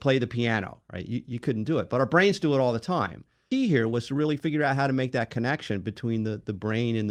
play the piano, right? You, you couldn't do it, but our brains do it all the time. key here was to really figure out how to make that connection between the, the brain and